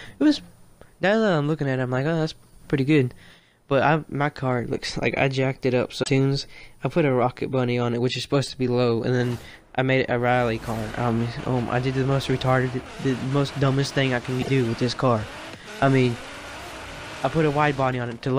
it was now that I'm looking at, it, I'm like, oh, that's pretty good. But I, my car looks like I jacked it up so much with the tunes. I put a rocket bunny on it, which is supposed to be low, and then I made it a rally car. Um, um, I did the most retarded, the most dumbest thing I can do with this car. I mean, I put a wide body on it to